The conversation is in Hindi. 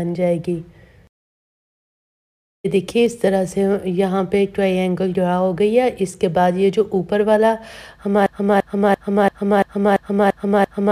जाएगी ये देखिए इस तरह से यहाँ पे एक ट्राइंगल ड्रा हो गई है इसके बाद ये जो ऊपर वाला हमारा